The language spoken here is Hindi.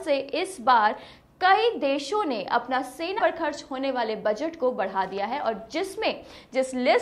से इस बार कई देशों ने अपना सेना पर खर्च होने वाले बजट को बढ़ा दिया है और जिसमें जिस लिस्ट